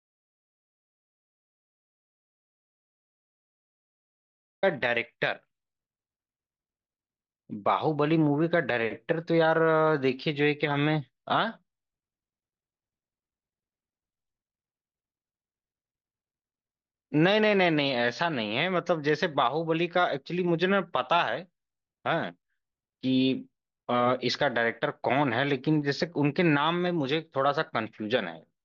का director Baahubali movie का director तो यार अ, देखिए जो है कि हमें आ? नहीं नहीं नहीं नहीं ऐसा नहीं है मतलब जैसे बाहुबली का एक्चुअली मुझे ना पता है हाँ कि अ, इसका डायरेक्टर कौन है लेकिन जैसे उनके नाम में मुझे थोड़ा सा कंफ्यूजन है